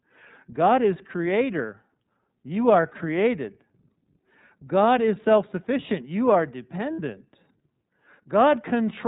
God is creator. You are created. God is self sufficient. You are dependent. God